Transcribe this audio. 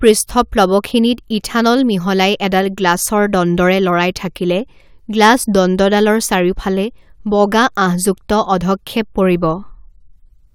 পৃষ্ঠপ্লৱখিনিত ethanol মিহলাই এডাল গ্লাছৰ দণ্ডৰে লৰাই থাকিলে গ্লাছ দণ্ডডালৰ চাৰিওফালে বগা আহঁযুক্ত অধক্ষেপ পৰিব।